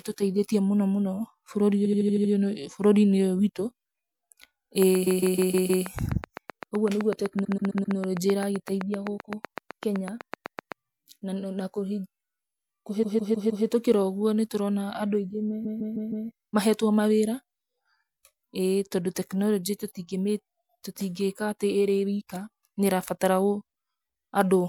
ĩtũteithĩtie mũno mũno bũrũri-inĩ ũyũ witũ. ĩĩ, ũguo nĩguo technology ĩragĩteithia gũkũ Kenya. Na kũhĩtũkĩra ũguo nĩ tũrona andũ aingĩ mahetwo mawĩra. ĩĩ tondũ technology tũtingĩmĩ tũtingĩĩkatĩ ĩrĩ wika, nĩ ĩrabatara andũ.